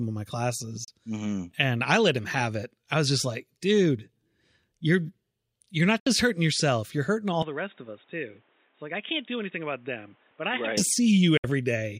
of my classes mm-hmm. and i let him have it i was just like dude you're you're not just hurting yourself you're hurting all the rest of us too it's like i can't do anything about them but i right. have to see you every day